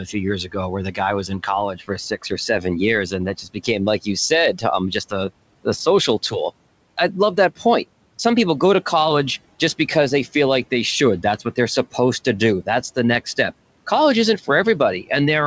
a few years ago, where the guy was in college for six or seven years, and that just became, like you said, um, just a the social tool. I love that point. Some people go to college just because they feel like they should. That's what they're supposed to do. That's the next step. College isn't for everybody, and there